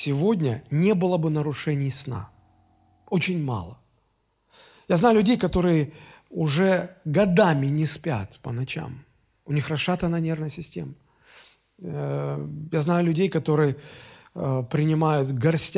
сегодня не было бы нарушений сна. Очень мало. Я знаю людей, которые уже годами не спят по ночам. У них расшатана нервная система. Э, я знаю людей, которые э, принимают горстями